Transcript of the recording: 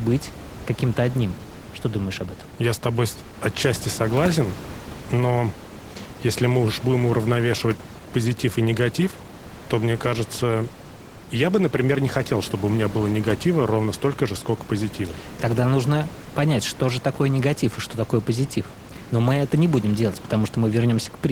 быть каким-то одним. Что думаешь об этом? Я с тобой отчасти согласен, но если мы уж будем уравновешивать позитив и негатив, то, мне кажется, я бы, например, не хотел, чтобы у меня было негатива ровно столько же, сколько позитива. Тогда нужно понять, что же такое негатив и что такое позитив. Но мы это не будем делать, потому что мы вернемся к